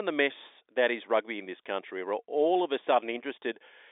the mess that is rugby in this country, we're all of a sudden interested